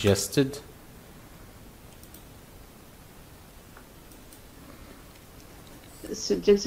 suggested suggested